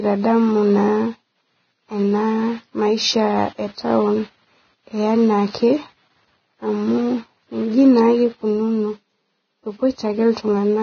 naitadamu maisha e taun anaake amu iji naake ikunono epoito ake ltunganak